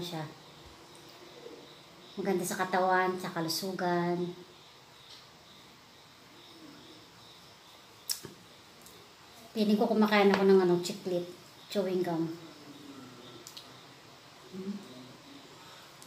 siya. Maganda sa katawan, sa kalusugan. Piling ko kumakain ako ng ano, chiclet, chewing gum.